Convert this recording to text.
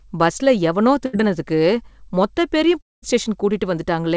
பஸ்ல எவனோ திருடினத்துக்கு மொத்த பேரையும் ஸ்டேஷன் கூட்டிட்டு வந்துட்டாங்களே.